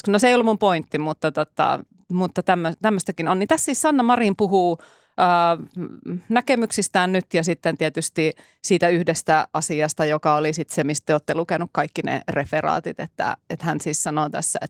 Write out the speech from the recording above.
No se ei ollut mun pointti, mutta, tota, mutta tämmöistäkin on. Niin tässä siis Sanna Marin puhuu äh, näkemyksistään nyt ja sitten tietysti siitä yhdestä asiasta, joka oli sitten se, mistä te olette lukenut kaikki ne referaatit, että, että hän siis sanoo tässä,